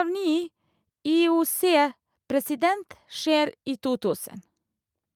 av ny IOC-president skjer i 2000.